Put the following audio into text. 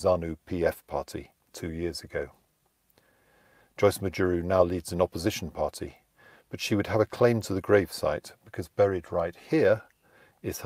ZANU PF party two years ago? Joice Mujuru now leads an opposition party, but she would have a claim to the gravesite because buried right here is